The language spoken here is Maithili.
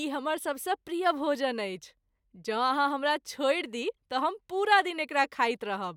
ई हमर सबसँ प्रिय भोजन अछि, जँ अहाँ हमरा छोड़ि दी तँ हम पूरा दिन एकरा खाइत रहब